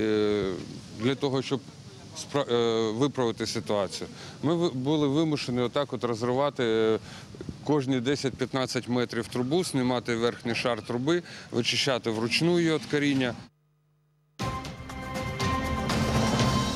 для того, щоб виправити ситуацію, ми були вимушені отак от розривати кожні 10-15 метрів трубу, знімати верхній шар труби, вичищати вручну її від коріння.